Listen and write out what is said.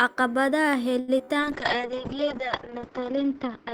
Caqabadaha helitaanka adeegyada la-talinta